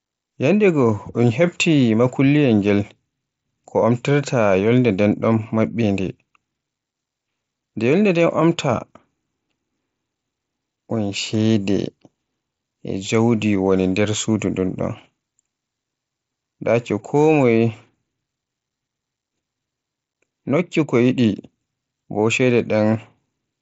Ñyaldegoo un hefti makulliyel ngel ko omtirta yolnde den don maɓɓinde. Nden yolnde nden omta, un ceede e jawdi woni nder suudu ndun ɗon. Daaki konmoye nokki ko yiɗi, bo ceede den